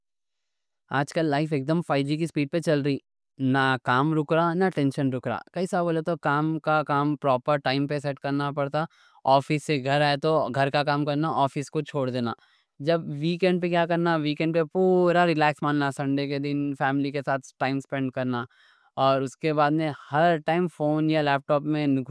آج کل لائف اکدم فائیو جی کی سپیڈ پہ چل رہی، نہ کام رکھ رہا نہ ٹینشن رکھ رہا۔ کیسا بولے تو کام کا کام پروپر ٹائم پہ سیٹ کرنا پڑتا۔ آفس سے گھر آئے تو گھر کا کام کرنا، آفس کو چھوڑ دینا۔ جب ویکنڈ پہ کیا کرنا؟ ویکنڈ پہ پورا ریلیکس ماننا، سنڈے کے دن فیملی کے ساتھ ٹائم سپینڈ کرنا۔ اور اس کے بعد میں ہر ٹائم فون یا لیپ ٹاپ میں